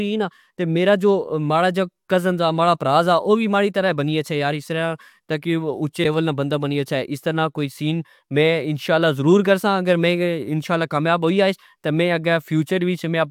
ہوئی گی نا میرا جو ماڑا جا کزن سا پرا سا او وی ماڑی طرع بنی گچھے اسرہ تکگی اچے لیول نا بندا بنی گچھے اس طرا نا میں کوئی سین ضرور کرسا اگر پیں انشااللہ کامیاب ہوئی یاس تہ میں اگہ فیوچر اچ میں